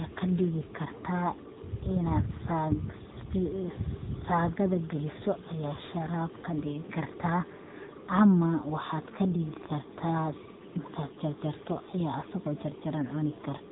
kadigi kartah, Ina sagatha kalisoh sharab kadigi kartah, amah waxa kadigi kartah inta jarjartoh asago jarjaran cuni